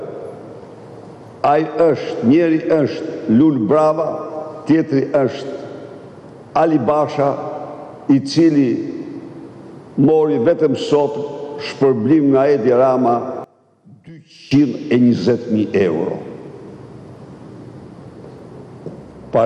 ajë është, njeri është Lull Brava, tjetëri është Ali Basha, i cili mori vetëm sotë shpërblim nga Edi Rama 220.000 euro